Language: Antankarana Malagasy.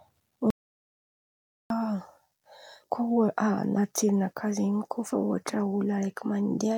karàha kô an̈aty jerinakà zen̈y kô fa ohatra olo araiky mandeha